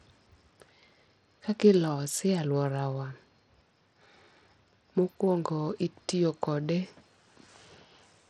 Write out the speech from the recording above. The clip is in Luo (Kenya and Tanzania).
kakilose e aluora wa mokuongo itiyo kode